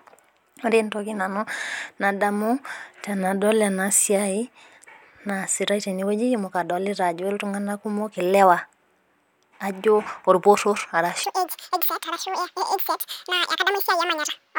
Ore entoki nanu nadamu tenadol ena siai naasitae tenewueji amu kadolita ajo iltung'anak kumok, ilewa, ajo orporrorr ashu age set arashu age set naa ekadamu esiai e manyatta